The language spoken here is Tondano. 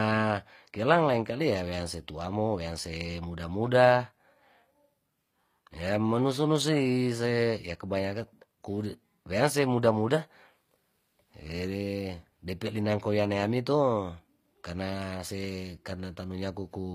Kema kelang lengkali ya lawean se tuamo yanse muda- muda, ya menusu nusu ise ya kebanyakan kuode, weanse muda- muda depe linangko yaneame to kana se karna tanuyakuku